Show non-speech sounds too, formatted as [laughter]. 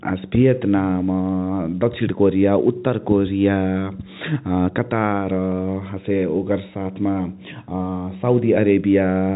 हसे भिएतनाम । [hesitation] दक्षिण कोरिया, उत्तर कोरिया । [noise] अ कतार, हसे ओकर साथमा अ साउदी अरेबिय,